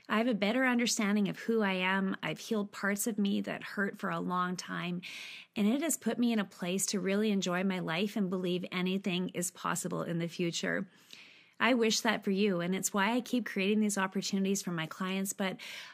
I have a better understanding of who I am. I've healed parts of me that hurt for a long time, and it has put me in a place to really enjoy my life and believe anything is possible in the future. I wish that for you, and it's why I keep creating these opportunities for my clients, but